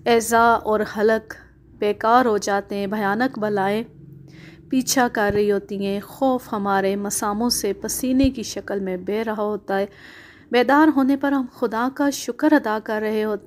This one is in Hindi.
ऐज़ा और हलक बेकार हो जाते हैं भयानक भलाएँ पीछा कर रही होती हैं खौफ हमारे मसामों से पसीने की शक्ल में बह रहा होता है बेदार होने पर हम खुदा का शुक्र अदा कर रहे होते